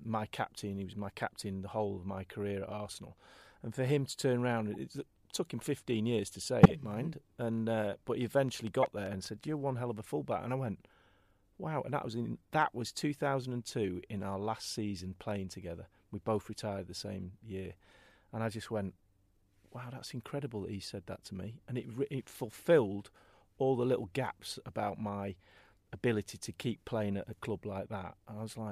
my captain. He was my captain the whole of my career at Arsenal, and for him to turn around, it, it took him 15 years to say it, mm-hmm. mind. And uh, but he eventually got there and said, "You're one hell of a fullback," and I went. Wow, and that was in that was 2002 in our last season playing together. We both retired the same year, and I just went, wow, that's incredible that he said that to me. And it, it fulfilled all the little gaps about my ability to keep playing at a club like that. And I was like,